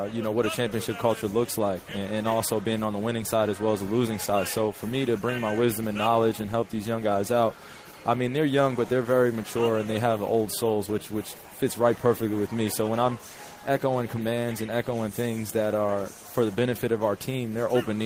you know, what a championship culture looks like and, and, also being on the winning side as well as the losing side. So for me to bring my wisdom and knowledge and help these young guys out, I mean, they're young, but they're very mature and they have old souls, which which fits right perfectly with me. So when I'm echoing commands and echoing things that are for the benefit of our team, they're open